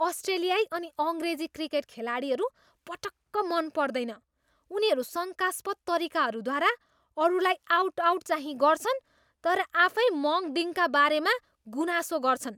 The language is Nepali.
अस्ट्रेलियाई अनि अङ्ग्रेजी क्रिकेट खेलाडीहरू पटक्क मन पर्दैन। उनीहरू शङ्कास्पद तरिकाहरूद्वारा अरूलाई आउट आउटचाहिँ गर्छन् तर आफै मङ्कडिङका बारेमा गुनासो गर्छन्।